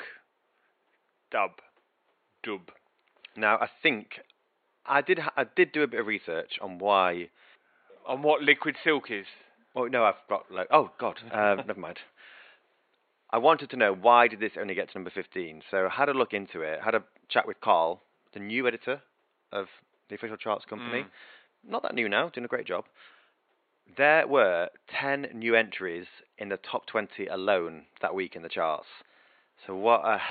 dub. Dub. Now, I think I did I did do a bit of research on why on what liquid silk is. Well, oh, no, I've got like oh god, uh, never mind. I wanted to know why did this only get to number fifteen. So I had a look into it. Had a chat with Carl, the new editor of the official charts company. Mm. Not that new now, doing a great job. There were ten new entries in the top twenty alone that week in the charts. So what a